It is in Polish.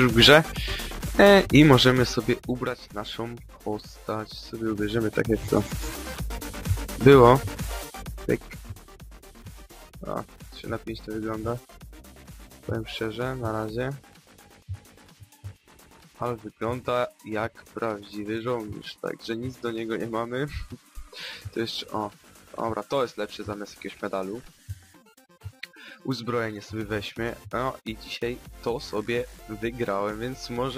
w grze e, i możemy sobie ubrać naszą postać. Sobie ubierzemy tak jak to było. Tak. A, 3 na 5 to wygląda. Powiem szczerze, na razie. Ale wygląda jak prawdziwy żołnierz, także nic do niego nie mamy. to jeszcze, o, dobra, to jest lepsze zamiast jakiegoś medalu uzbrojenie sobie weźmie. No i dzisiaj to sobie wygrałem, więc może